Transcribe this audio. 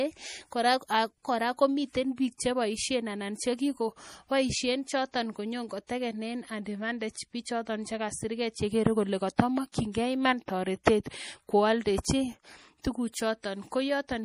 ak kora komiten cheboishen anan che kikoboishen choto konyon kotekenen advantage bichoyon chekasirkei chekere kole katamoktinkei toretet kooldechi tuguk choton ko yoton